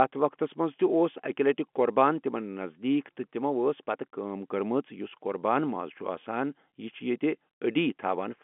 تَتھ وقتَس منٛز تہِ اوٗس اکہِ لَٹہِ قۄربان تِمن نَزدیٖک تہٕ تِمو ٲس پَتہٕ کٲم کٔرمٕژ یُس قۄربان ماز چُھ آسان یہِ چھُ ییٚتہ أڈۍ تھاوان